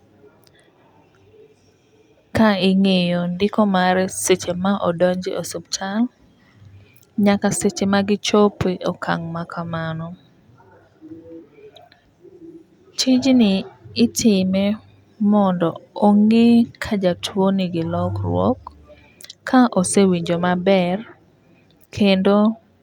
Ka ing'iyo ndiko mare seche ma odonje osiptal nyaka seche ma gichope okang' ma kamano. Tijni itime mondo ong'e ka jatuo nigi lokruok ka osewinjo maber kendo